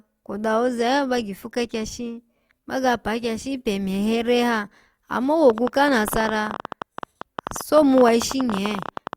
kwo dawoza lo, aba gifu kakyashi baga pa kyashi pemye he re ha amma owogwu kanasara. so muwa ishi nye,